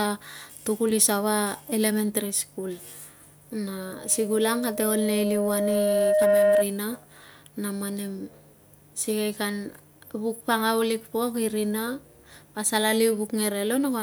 tukulisava elementary school na sikul ang kate ol nei liuan i kamem rina na man nem, sikei kan vuk pangau lik pok i rina, pasal aliu vuk ngerelo na